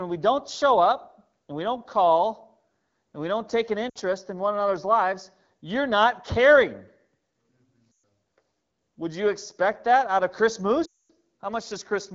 when we don't show up and we don't call and we don't take an interest in one another's lives, you're not caring. Would you expect that out of Chris Moose? How much does Chris